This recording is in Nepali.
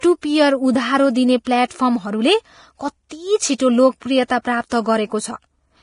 टू पियर उधारो दिने प्लेटफर्महरूले कति छिटो लोकप्रियता प्राप्त गरेको छ,